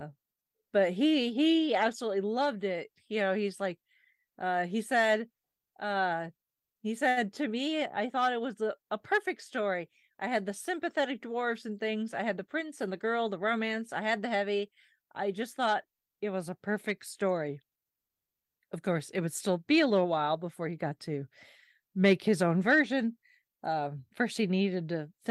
but he he absolutely loved it. You know, he's like, uh, he said uh, he said to me, I thought it was a, a perfect story. I had the sympathetic dwarves and things. I had the prince and the girl, the romance. I had the heavy. I just thought it was a perfect story. Of course, it would still be a little while before he got to make his own version. Um, first, he needed to